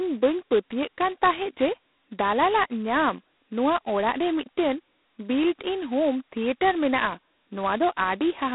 ᱤᱧ ᱵᱟᱹᱧ ᱯᱟᱹᱛᱭᱟᱹᱜ ᱠᱟᱱ ᱛᱟᱦᱮᱸᱫ ᱡᱮ ᱫᱟᱞᱟᱞᱼᱟᱜ ᱧᱟᱢ ᱱᱚᱶᱟ ᱚᱲᱟᱜ ᱨᱮ ᱢᱤᱫᱴᱟᱝ ᱵᱤᱞᱴᱼᱤᱱ ᱦᱳᱢ ᱛᱷᱤᱭᱮᱴᱟᱨ ᱢᱮᱱᱟᱜᱼᱟ ᱾ ᱱᱚᱶᱟ ᱫᱚ ᱟᱹᱰᱤ